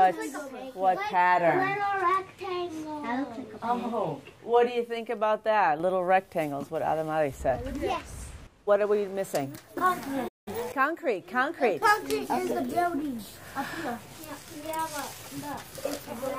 what pattern? Little rectangle. oh, what do you think about that? Little rectangles, what Adamari said. Yes. What are we missing? Concrete. Concrete. Concrete. Concrete is the building up here.